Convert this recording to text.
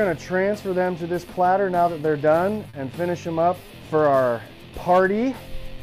gonna transfer them to this platter now that they're done and finish them up for our party.